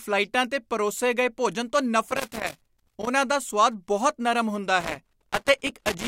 ਫਲਾਈਟਾਂ 'ਤੇ ਪਰੋਸੇ ਗਏ ਭੋਜਨ ਤੋਂ ਨਫ਼ਰਤ ਹੈ। ਉਹਨਾਂ ਦਾ ਸੁਆਦ ਬਹੁਤ ਨਰਮ ਹੁੰਦਾ ਹੈ ਅਤੇ ਇੱਕ ਅਜੀਬ